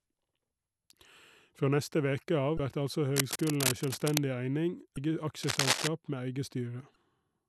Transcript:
Frå neste veke av vert altså høgskulen ei sjølvstendig eining , eige aksjeselskap med eige styre.